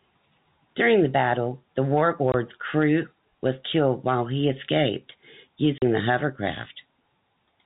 During the battle, The Warlord's crew was killed while he escaped using the hovercraft.